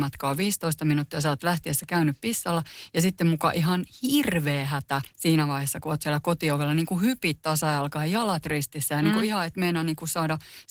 kotimatkaa 15 minuuttia, sä oot lähtiessä käynyt pissalla ja sitten muka ihan hirveä hätä siinä vaiheessa, kun oot siellä kotiovella, niin kuin hypit tasa-alkaa jalat ristissä ja mm. niin kuin mm. ihan, että meinaa niin kuin saada